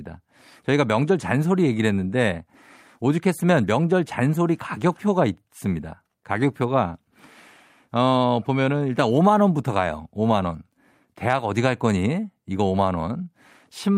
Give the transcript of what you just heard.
저희가 명절 잔소리 얘기를 했는데, 오죽했으면 명절 잔소리 가격표가 있습니다. 가격표가 어 보면은 일단 5만 원부터 가요. 5만 원. 대학 어디 갈 거니? 이거 5만원.